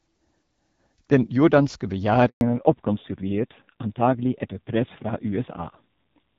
Den jordanske begjæringen er oppkonstruert, antagelig etter press fra USA.